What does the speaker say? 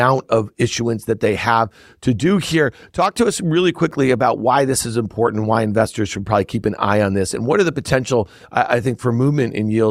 amount of issuance that they have to do here. Talk to us really quickly about why this is important, why investors should probably keep an eye on this, and what are the potential, I, I think, for movement in yields.